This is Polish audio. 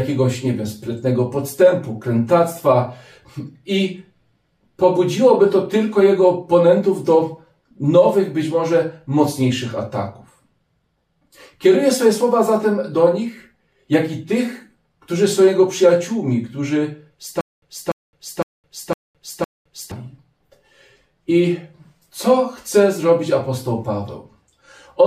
jakiegoś, nie wiem, sprytnego podstępu, krętactwa i pobudziłoby to tylko jego oponentów do nowych, być może mocniejszych ataków. Kieruje swoje słowa zatem do nich, jak i tych, którzy są jego przyjaciółmi, którzy stali ufali. I co chce zrobić apostoł Paweł?